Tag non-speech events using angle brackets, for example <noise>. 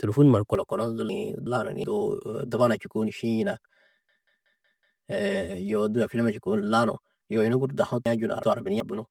tôluhun numa du kolokolonu du lanu ni du dubana čûkoo ni šiĩ yinak, <hesitation> yoo du afulamma čûkoo ni lanu yoo yunu gudi dahu taũ arbinia du njûwo ni arbinu, yoo kîtab koo